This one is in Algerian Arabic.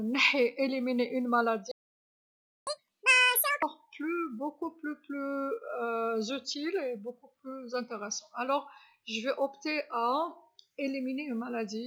ن-نحي نإليميني مرض، هي كثر بزاف بزاف مفيد، كثر بزاف مهم، إذا نختار نإيليميني مرض